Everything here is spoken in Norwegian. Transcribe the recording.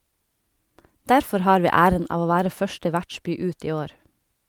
Derfor har vi æren av å være første vertsby ut i år.